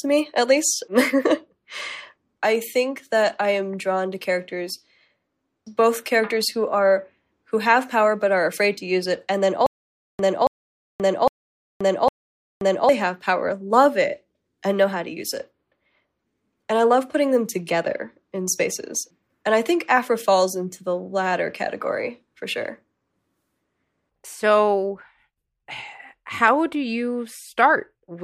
to me, at least. I think that I am drawn to characters, both characters who are who have power but are afraid to use it, and then also they have power, love it, and know how to use it. And I love putting them together in spaces. And I think Aphra falls into the latter category for sure. So how do you start